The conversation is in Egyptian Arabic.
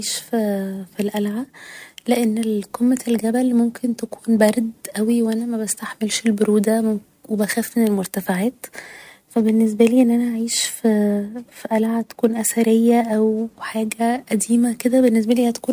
ف في القلعة لان قمة الجبل ممكن تكون برد اوي و أنا مبستحملش البرودة و بخاف من المرتفعات ف بالنسبالي إن أنا أعيش ف في قلعة تكون اثرية او حاجة قديمة كده بالنسبالي هتكون